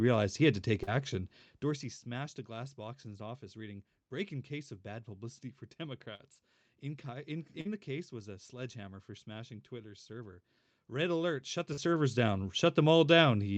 realized he had to take action. Dorsey smashed a glass box in his office reading, Break in case of bad publicity for Democrats. In, ki- in, in the case was a sledgehammer for smashing Twitter's server. Red alert, shut the servers down, shut them all down, he